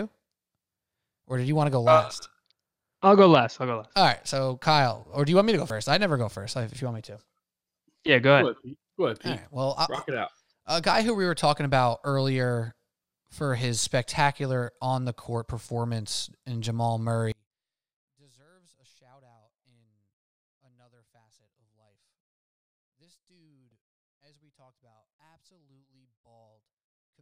Or did you want to go uh, last? Uh, I'll go last. I'll go last. All right. So, Kyle, or do you want me to go first? I never go first if you want me to. Yeah, go ahead. Go ahead, Pete. Right, well, i uh, rock it out. A guy who we were talking about earlier for his spectacular on the court performance in Jamal Murray deserves a shout out in another facet of life. This dude, as we talked about, absolutely bald,